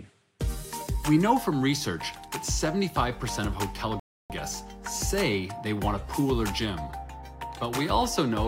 We know from research that 75% of hotel guests say they want a pool or gym. But we also know